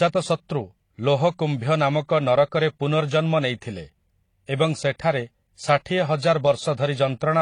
ଅଜାତଶତୃ 'ଲୋହକୁମ୍ଭ୍ୟ' ନାମକ ନରକରେ ପୁନର୍ଜନ୍ମ ନେଇଥିଲେ ଏବଂ ସେଠାରେ ଷାଠିଏ ହଜାର ବର୍ଷ ଧରି ଯନ୍ତ୍ରଣା